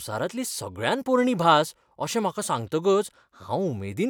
संवसारांतली सगळ्यांत पोरणी भास अशें म्हाका सांगतकच हांंव उमेदीन